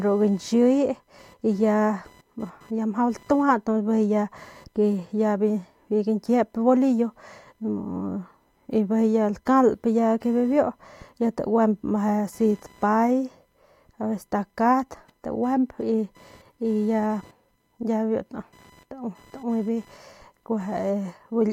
ru gañchiy ya mjau latuaja ya bijiy ya bi kañkiep biu bolillo ya lakalp ya ke bibiu ya taguemp meje asi dapay aveces stakat taguemp y ya biu tauibe kueje bu